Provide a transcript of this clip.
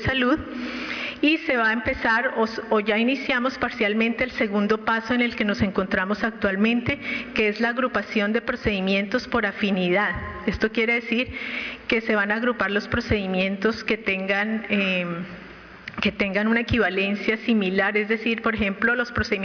Salud y se va a empezar o, ya iniciamos parcialmente el segundo paso en el que nos encontramos actualmente, que es la agrupación de procedimientos por afinidad. Esto quiere decir que se van a agrupar los procedimientos que tengan... Em, que tengan una equivalencia similar, es decir, por ejemplo, los procedimientos